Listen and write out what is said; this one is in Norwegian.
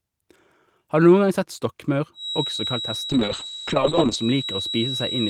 Har du noen gang sett stokkmaur, også kalt hestemaur, plageånden som liker å spise seg inn i